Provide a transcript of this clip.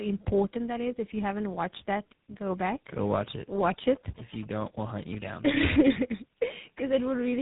important that is. If you haven't watched that, go back. Go watch it. Watch it. If you don't, we'll hunt you down. because it would really